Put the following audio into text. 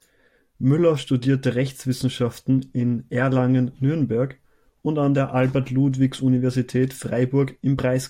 Müller studierte Rechtswissenschaft in Erlangen-Nürnberg und an der Albert-Ludwigs-Universität, Freiburg im Breisgau.